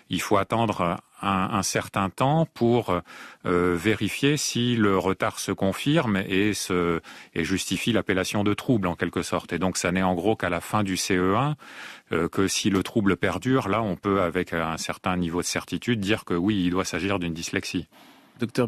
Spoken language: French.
il faut attendre un, certain temps pour euh, vérifier si le retard se confirme et, se, et justifie l'appellation de trouble en quelque sorte. Et donc ça n'est en gros qu'à la fin du CE1 euh, que si le trouble perdure, là on peut avec un certain niveau de certitude dire que oui, il doit s'agir d'une dyslexie. Docteur